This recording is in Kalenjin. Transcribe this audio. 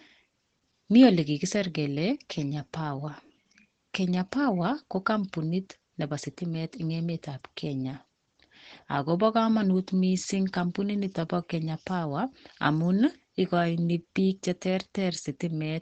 mi ole kikisir kele Kenya Power, Kenya Power ko kampunit nebo sitimet eng emetab Kenya, akobo kamanut mising kampuninito bo Kenya Power amun ii, ikoini piik che terter sitimet